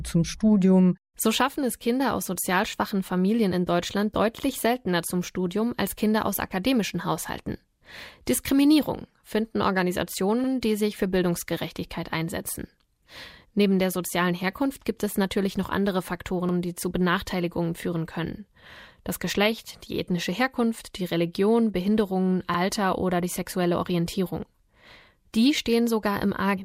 zum Studium. So schaffen es Kinder aus sozial schwachen Familien in Deutschland deutlich seltener zum Studium als Kinder aus akademischen Haushalten. Diskriminierung finden Organisationen, die sich für Bildungsgerechtigkeit einsetzen. Neben der sozialen Herkunft gibt es natürlich noch andere Faktoren, die zu Benachteiligungen führen können. Das Geschlecht, die ethnische Herkunft, die Religion, Behinderungen, Alter oder die sexuelle Orientierung. Die stehen sogar im AGG,